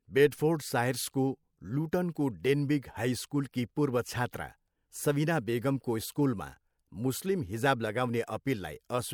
बेडफोर्डसायर्सको लुटनको Denbigh high स्कुलकी पूर्व छात्रा सबिना बेगमको स्कुलमा मुस्लिम हिजाब लगाउने अपिललाई